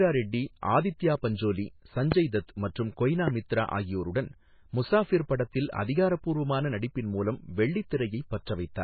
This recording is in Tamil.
ரெட்டி, ஆதித்யா பஞ்சோலி, சஞ்சய் தத் மற்றும் கொய்னா மித்ரா ஆகியோருடன் முசாஃபிர் படத்தில் அதிகாரப்பூர்வமான நடிப்பின் மூலம் வெள்ளித்திரையை பற்றவைத்தார்.